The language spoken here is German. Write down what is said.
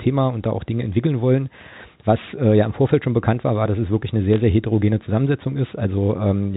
Thema und da auch Dinge entwickeln wollen. Was äh, ja im Vorfeld schon bekannt war, war, dass es wirklich eine sehr, sehr heterogene Zusammensetzung ist. Also ähm,